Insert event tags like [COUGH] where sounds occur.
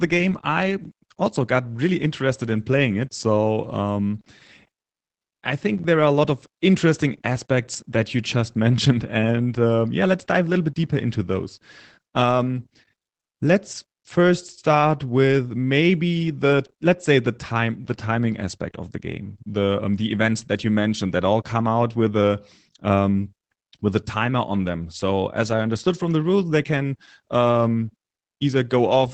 the game, I also got really interested in playing it. So um, I think there are a lot of interesting aspects that you just [LAUGHS] mentioned. And um, yeah, let's dive a little bit deeper into those. Um, let's first start with maybe the let's say the time the timing aspect of the game the um, the events that you mentioned that all come out with a um, with a timer on them so as i understood from the rules they can um, either go off